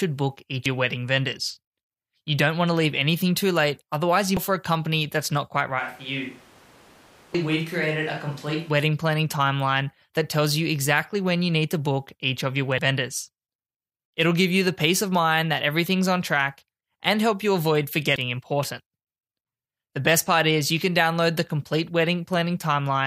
should book each your wedding vendors. You don't want to leave anything too late, otherwise, you for a company that's not quite right for you. we've created a complete wedding planning timeline that tells you exactly when you need to book each of your wedding vendors. It'll give you the peace of mind that everything's on track and help you avoid forgetting anything important. The best part is you can download the complete wedding planning timeline